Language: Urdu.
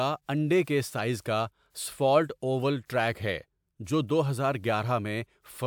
کا انڈے کے سائز کا اسفالٹ اوول ٹریک ہے، جو دو ہزار گیارہ میں